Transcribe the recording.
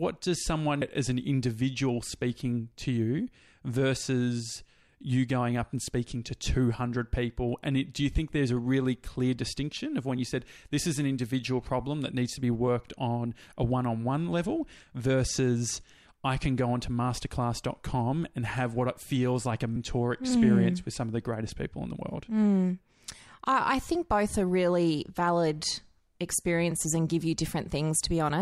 what does someone get as an individual speaking to you versus you going up and speaking to 200 people? And it, do you think there's a really clear distinction of when you said this is an individual problem that needs to be worked on a one on one level versus I can go onto masterclass.com and have what it feels like a mentor mm. experience mm. with some of the greatest people in the world? Mm. I, I think both are really valid experiences and give you different things, to be honest.